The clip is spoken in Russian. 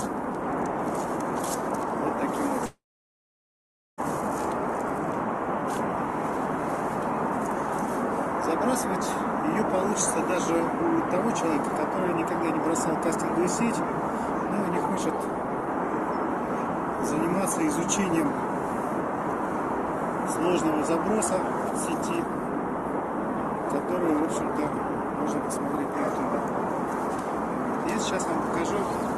вот таким образом. Забрасывать ее получится даже у того человека, который никогда не бросал кастинговую сеть, но не хочет заниматься изучением сложного заброса сети, который, в общем-то, можно посмотреть на ютубе. Вот. сейчас вам покажу,